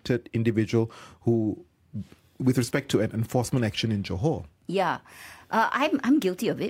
individual who, with respect to an enforcement action in Johor. Yeah. Uh, I'm, I'm guilty of it